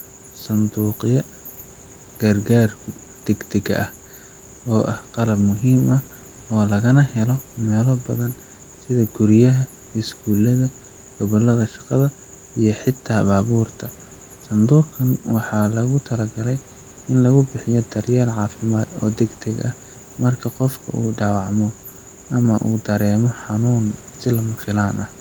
sanduuqya gargaarka dagdaga ah, oo ah qalab muhiim ah oo lagana helo meelo badan, sida guryaha, iskuulada, meelaha shaqada iyo xitaa baabuurta, sanduuqan waxaa loogu tala galay in lagu bixiyo dar yeel cafimaad oo dagdag ah, marka qofku uu daawacmo ama uu dareemo xanuun si lama filan ah,